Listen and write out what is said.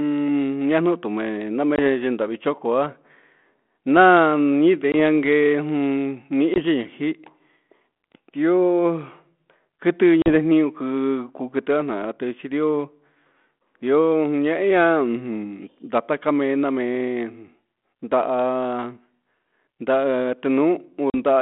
jun ñanutumen naminda bichoko'a nanchen nagui nindajen niyin njí, nguio nutio ndio ju yana teche di'ó, di'ó na endian nataka henna me'en nda'a, nda'á tenun nda'á